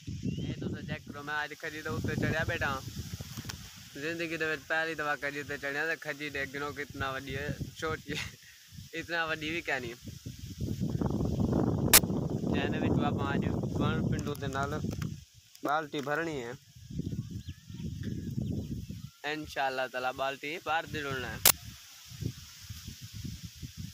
check करो मैं आज खजी तो उत्ते चढ़िया बैठा जिंदगी दे पहली दफा खजी चढ़िया तो खजी डे गिनो कितना वही है छोटी इतना वही भी कहनी नहीं आप अज वन पिंडू बाल्टी भरनी है ಇನ್ಶಾಲ್ಲ ತಲ ಬಾಲ್ಟಿ ಪಾರ್ದಿಡುಣ್ಣ